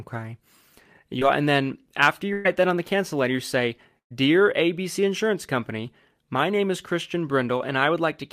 okay? You, and then after you write that on the cancel letter, you say, Dear ABC Insurance Company, my name is Christian Brindle, and I would like to